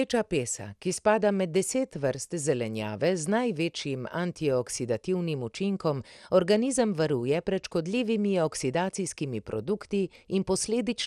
pesa, ki spada med deset vrst zelenjave z največjim antioksidativnim učinkom, organizem varuje pred škodljivimi oksidacijskimi produkti in posledičnim